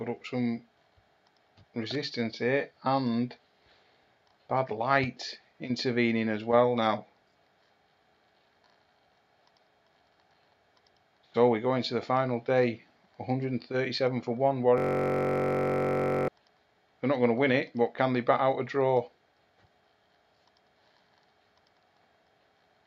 put up some resistance here and bad light intervening as well now. So we go into the final day, 137 for 1 Warwickshire. They're not going to win it, but can they bat out a draw?